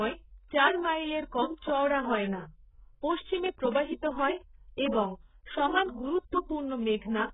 চার মাইলের কম চওড়া হয় না, পশ্চিমে প্রবাহিত হয় এবং সমান গুরুত্বপূর্ণ মেঘনা,